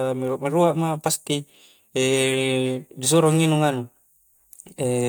malu' malua'ma pasti' e' disuro'a nginung anu, e'